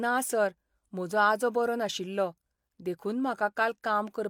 ना सर, म्हजो आजो बरो नाशिल्लो, देखून म्हाका काल काम